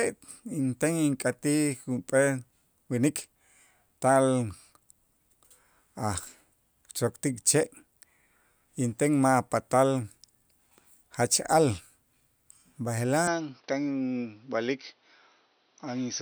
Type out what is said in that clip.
inten ink'atij junp'ee winik tal ajtro'tik che' inten ma' patal jach al, b'aje'laj tan inwa'lik tan